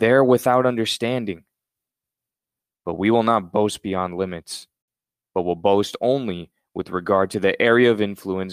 they are without understanding. But we will not boast beyond limits, but will boast only with regard to the area of influence